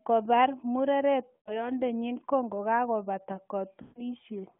kobar mureret boyondenyin kokakobata katunisiet .